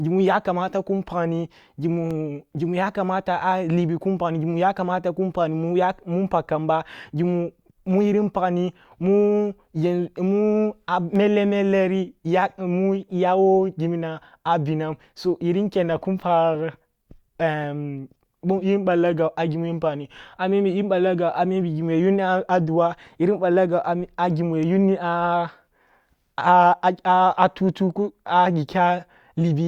gimin yakamata kun pagni, gimu yakamata kin pagni alibi kin pgni gimu yakama mu’im npagkamba gimu yirin pagni mu mu yan a meleri ya wo gimmina a binam yirin kenna kin far ъo yin balla a gimun yin pagni amimi yin balla gau amimi gimu ya yunni adua, yirin ъalla gau a gimi yara yuni tutu a gi kya libi